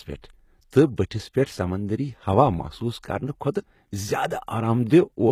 پیٹھ، تہٕ بتھس پیٹھ سمندری ہوا محسوس کرنہٕ کھوتہٕ زیادٕ آرام دہ اوس